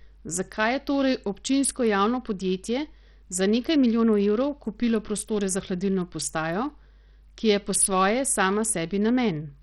Zakaj je torej občinsko javno podjetje za nekaj milijonov evrov kupilo prostore za hladilno postajo, ki je po svoje sama sebi namen?